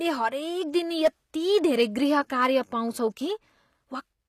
हरेक दिन यति धेरै गृहकार्य पाउँछौँ कि वाक्कै